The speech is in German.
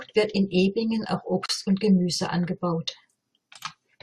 wird in Ebingen auch Obst und Gemüse angebaut.